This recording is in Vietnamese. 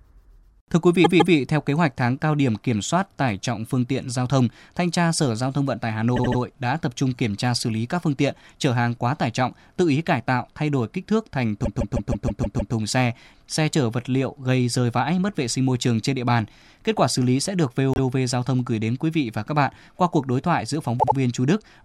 Thưa quý vị, theo kế hoạch tháng cao điểm kiểm soát tải trọng phương tiện giao thông, Thanh tra Sở Giao thông Vận tải Hà Nội đã tập trung kiểm tra xử lý các phương tiện chở hàng quá tải trọng, tự ý cải tạo, thay đổi kích thước thành thùng xe, xe chở vật liệu gây rơi vãi mất vệ sinh môi trường trên địa bàn. Kết quả xử lý sẽ được VOV Giao thông gửi đến quý vị và các bạn qua cuộc đối thoại giữa phóng viên Chú Đức